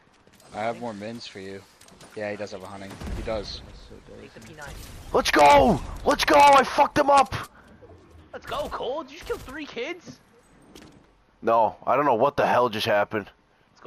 I have more mins for you. Yeah, he does have a hunting. He does. Let's go! Let's go! I fucked them up! Let's go, Cole! Did you just kill three kids? No, I don't know what the hell just happened. Let's go